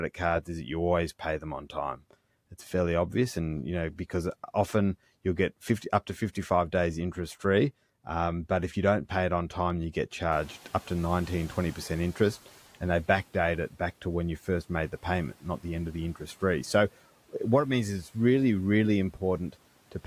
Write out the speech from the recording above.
credit cards is that you always pay them on time. It's fairly obvious, and you know because often you'll get 50 up to 55 days interest free. Um, but if you don't pay it on time, you get charged up to 19, 20% interest and they backdate it back to when you first made the payment, not the end of the interest free. So, what it means is it's really, really important to